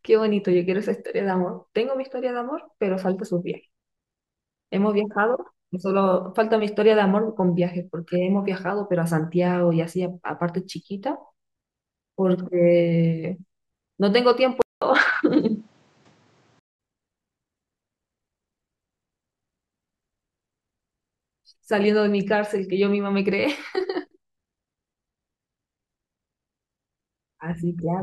Qué bonito, yo quiero esa historia de amor. Tengo mi historia de amor, pero falta sus viajes. Hemos viajado, no solo falta mi historia de amor con viajes, porque hemos viajado, pero a Santiago y así, a, a partes chiquitas, porque no tengo tiempo yo. saliendo de mi cárcel que yo misma me creé. Así, claro,